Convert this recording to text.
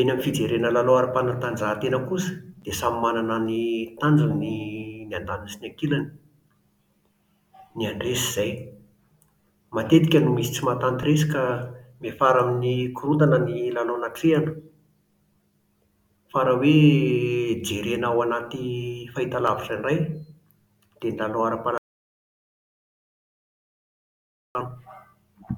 eny amin'ny fijerena lalao ara-panatanjahantena kosa dia samy manana ny tanjony ny andaniny sy ny ankilany. Ny handresy izay. Matetika no misy tsy mahatanty resy ka miafara amin'ny korontana ny lalao natrehana. Fa raha hoe jerena ao anaty fahitalavitra indray dia ny lalao ara-panatanjahantena an-tokantrano.